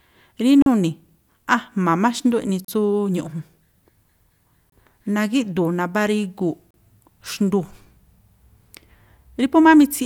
Rí nuni̱, a̱jma̱ ma xndú eꞌni tsúúú ñu̱ꞌju̱n, nagíꞌdu̱u̱ nabáríguu̱ꞌ xndúu̱, rí phú máá mitsiꞌyá